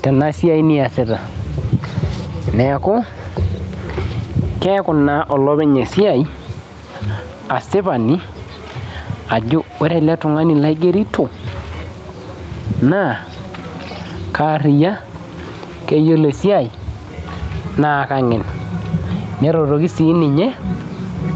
tenasiai niasita neaku keaku na olopeny esiai asipani ajo ore eletungani laigerito na keariya keyiolo esiai na kengen neretoki si ninye